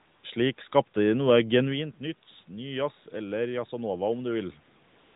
Slik skapte de noe genuint nytt - ny jazz, eller jazzanova, om du vil.